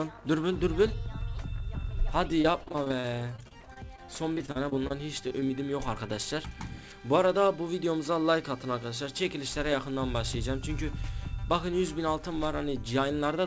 Dürbün dürbün. Hadi yapma be. Son bir tane bundan hiç de ümidim yok arkadaşlar. Bu arada bu videomuza like atın arkadaşlar. Çekilişlere yakından başlayacağım. Çünkü Bakın 100 bin altın var hani yayınlarda